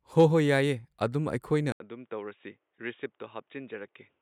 ꯍꯣ ꯍꯣ ꯌꯥꯏꯌꯦ ꯑꯗꯨꯝ ꯑꯩꯈꯣꯏꯅ ꯑꯗꯨꯝ ꯇꯧꯔꯁꯤ ꯔꯤꯁꯤꯞꯇꯣ ꯍꯥꯞꯆꯤꯟꯖꯔꯛꯀꯦ꯫